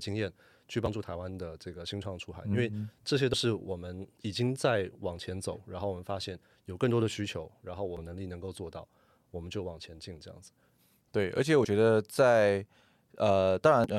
经验。去帮助台湾的这个新创出海，因为这些是我们已经在往前走，然后我们发现有更多的需求，然后我有能力能够做到，我们就往前进这样子。对，而且我觉得在呃，当然，呃，